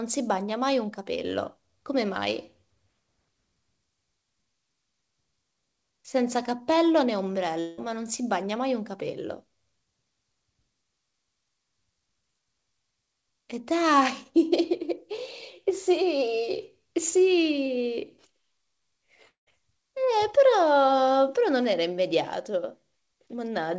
si bagna mai un capello. Come mai? Senza cappello né ombrello, ma non si bagna mai un capello. E dai! Sì, sì. Eh, però, però non era immediato. Mannaggia,